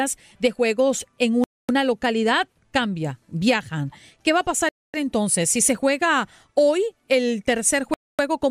de juegos en una localidad, cambia, viajan. ¿Qué va a pasar entonces? Si se juega hoy el tercer juego, ¿cómo